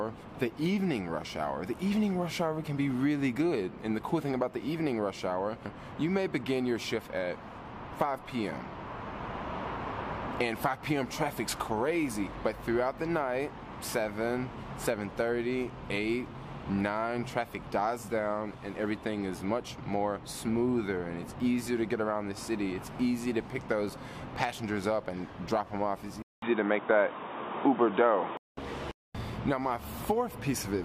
the evening rush hour. The evening rush hour can be really good. And the cool thing about the evening rush hour, you may begin your shift at 5 p.m. And 5 p.m. traffic's crazy, but throughout the night, 7, 7.30, 8, 9, traffic dies down and everything is much more smoother and it's easier to get around the city. It's easy to pick those passengers up and drop them off. It's easy to make that Uber dough. Now my fourth piece of